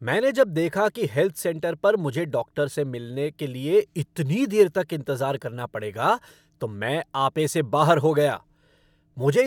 मैंने जब देखा कि हेल्थ सेंटर पर मुझे डॉक्टर से मिलने के लिए इतनी देर तक इंतज़ार करना पड़ेगा तो मैं आपे से बाहर हो गया! मुझे